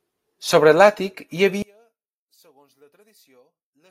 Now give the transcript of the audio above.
Sobre l'àtic hi havia, segons la tradició,